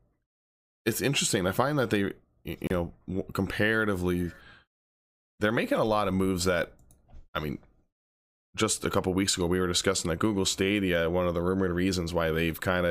it's interesting. I find that they you know, comparatively, they're making a lot of moves that, I mean, just a couple weeks ago we were discussing that Google Stadia, one of the rumored reasons why they've kind